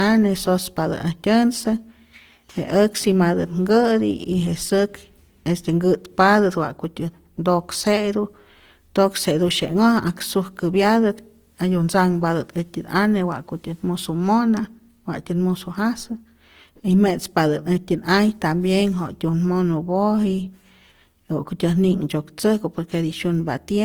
ane, sospatä äjtyä säk, je äksi matät nkä'ti y je säk este nkä'patät wa'kutyät ntokse'tu, tokse'tusye'nhoj ak sujkäpyatät ayoj ntzanpatät äjtyä ane wa'kutyät musu mona, wa'tyä't musu jasä y me'tzpatät äjtyä ay tambien wa'tyät monupoji, wa'kutyät ni'nhtzyok tzäjku por que jetij syunpa